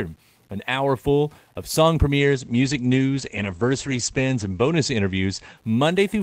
An hour full of song premieres, music news, anniversary spins, and bonus interviews Monday through